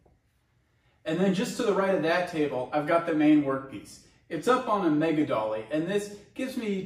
And then just to the right of that table, I've got the main workpiece. It's up on a mega dolly, and this gives me